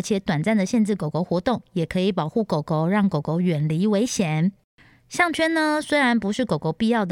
且短暂的限制狗狗活动，也可以保护狗狗，让狗狗远离危险。项圈呢，虽然不是狗狗必要